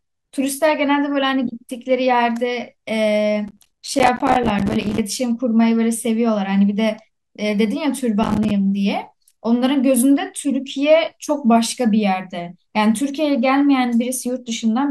Turistler genelde böyle hani gittikleri yerde e, şey yaparlar böyle iletişim kurmayı böyle seviyorlar. Hani bir de e, dedin ya türbanlıyım diye. Onların gözünde Türkiye çok başka bir yerde. Yani Türkiye'ye gelmeyen birisi yurt dışından